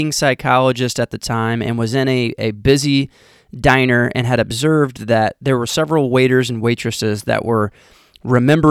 psychologist at the time and was in a, a busy diner and had observed that there were several waiters and waitresses that were remembering